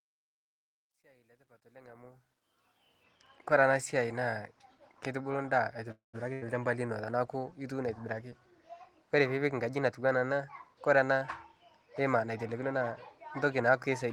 esiai letipat oleng' amu kore ena siai naa kitubulu endaa aitibiraki tolchamba lino tenaaku ituuno aitibiraki. Ore piipik enkaji natiu enaa ena, kore ena hema naitelekino naa entoki naa kisaidia